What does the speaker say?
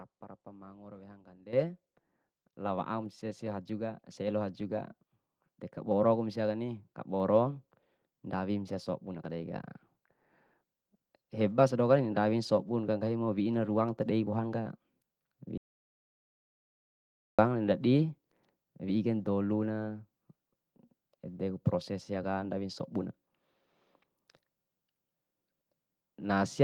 rapa rapa mango ra wean kanden, lao wa'am sia- sia hajuka ese elo haju ka, de kaboro ku ba siani, kaboro ndawin sia sobun aka deika. Heba sia dohokani, ndawin sobuna ka nggahimu wi'i na ruang ta dei wohanaka, ruang na ndadi wi'i kaina doluna, edeku proses siaka ndawina sobun. Nah siare